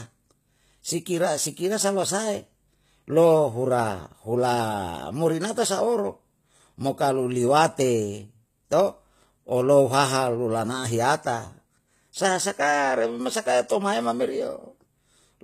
Si kira si kira sa losae lo hura hula morinata so oro, mo kalu liwate olou haha lula na hiyata, sa'a sakarang memang sakae tomahema meri